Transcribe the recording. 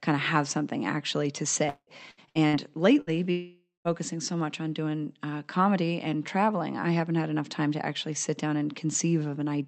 kind of have something actually to say. And lately, because focusing so much on doing uh, comedy and traveling, I haven't had enough time to actually sit down and conceive of an